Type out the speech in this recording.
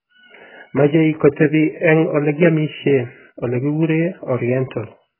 Mechei kotebi eng olegiamishen olegiguree Oriental